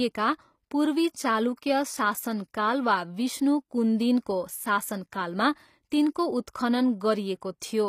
पूर्वी चालुक्य शासनकाल वा विष्णुकुन्दिनको शासनकालमा तिनको उत्खनन गरिएको थियो।